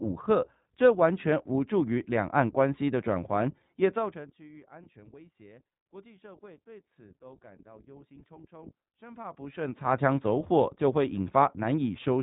武吓，这完全无助于两岸关系的转圜，也造成区域安全威胁。国际社会对此都感到忧心忡忡，生怕不慎擦枪走火，就会引发难以收